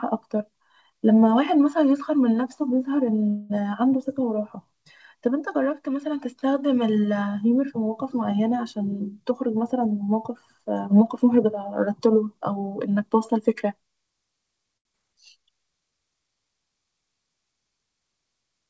اكتر لما واحد مثلا يسخر من نفسه بيظهر ان عنده ثقه وراحه طب انت جربت مثلا تستخدم الهيومر في مواقف معينه عشان تخرج مثلا من موقف موقف محرج اتعرضت له او انك توصل فكره